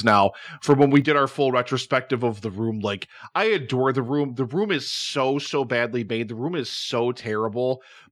now from when we did our full retrospective of the room like i adore the room the room is so so badly made the room is so terrible